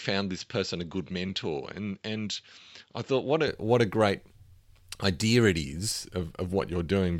found this person a good mentor. And, and I thought, what a, what a great idea it is of, of what you're doing